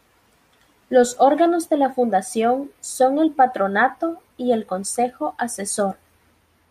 Los órganos de la fundación son el "Patronato" y el "Consejo Asesor".